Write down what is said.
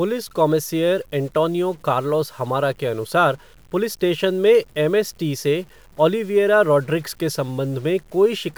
police कॉमिसेयर Antonio Carlos हमारा के अनुसार, पुलिस स्टेशन में एमएसटी से ऑलिविएरा रॉड्रिग्स के संबंध में कोई